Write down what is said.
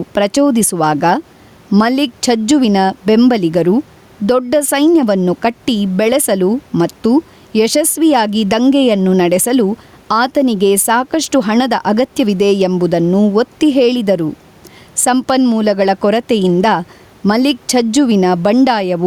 ಪ್ರಚೋದಿಸುವಾಗ, ಮಲಿಕ್ ಛಜ್ಜುವಿನ ಬೆಂಬಲಿಗರು, ದೊಡ್ಡ ಸೈನ್ಯವನ್ನು ಕಟ್ಟಿ ಬೆಳೆಸಲು ಮತ್ತು ಯಶಸ್ವಿಯಾಗಿ ದಂಗೆಯನ್ನು ನಡೆಸಲು ಆತನಿಗೆ ಸಾಕಷ್ಟು ಹಣದ ಅಗತ್ಯವಿದೆ ಎಂಬುದನ್ನು ಒತ್ತಿಹೇಳಿದರು: ಸಂಪನ್ಮೂಲಗಳ ಕೊರತೆಯಿಂದ ಮಲಿಕ್ ಛಜ್ಜುವಿನ ಬಂಡಾಯವು